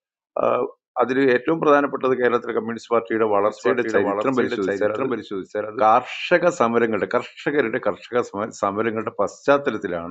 അതിൽ ഏറ്റവും പ്രധാനപ്പെട്ടത് കേരളത്തിലെ കമ്മ്യൂണിസ്റ്റ് പാർട്ടിയുടെ വളർച്ചയുടെ ചരിത്രം പരിശോധിച്ചാൽ അത് കാർഷക സമരങ്ങളുടെ കർഷകരുടെ കർഷക സമരങ്ങളുടെ പശ്ചാത്തലത്തിലാണ്